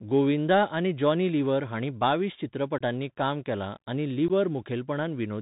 गोविंदा आनी जॉनी लिव्हर हांणी बावीस चित्रपटांनी काम केलां आनी लिव्हर मुखेलपणान विनोदी